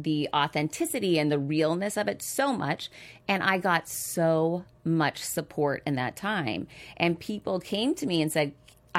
the authenticity and the realness of it so much, and I got so much support in that time. And people came to me and said,